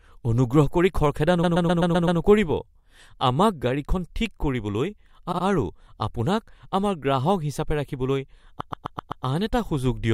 অনুগ্ৰহ কৰি খৰখেদা নকৰিব। আমাক গাড়ীখন ঠিক কৰিবলৈ আৰু আপোনাক আমাৰ গ্ৰাহক হিচাপে ৰাখিবলৈ আন এটা সুযোগ